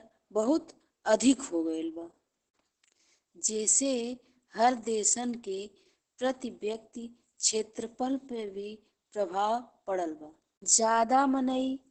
बहुत अधिक हो गइल बा। जेसे हर देशन के प्रति व्यक्ति क्षेत्रफल पे भी प्रभाव पड़ल बा। जादा मनई